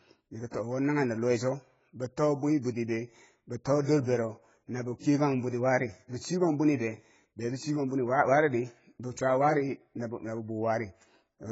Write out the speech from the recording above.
mekito wo naghen do duwe cho bo to bwe bwitibe bo to durbero no be kekan buty wari bochigon bwini be, bechikong bwini wari di be chwaa waari na bo nabo boo wari lo